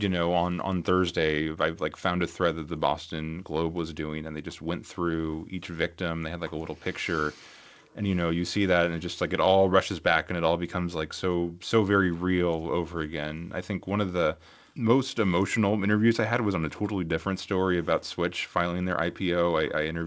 you know, on on Thursday, I like found a thread that the Boston Globe was doing, and they just went through each victim. They had like a little picture, and you know, you see that, and it just like it all rushes back, and it all becomes like so so very real over again. I think one of the most emotional interviews I had was on a totally different story about Switch filing their IPO. I, I